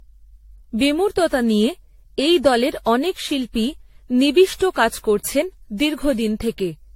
বিমূর্ততা নিয়ে এই দলের অনেক শিল্পীই নিবিষ্ট কাজ করছেন দীর্ঘ দিন থেকে